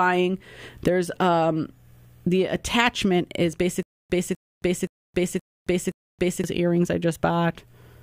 buying. There's um, the attachment is basically earrings I just bought.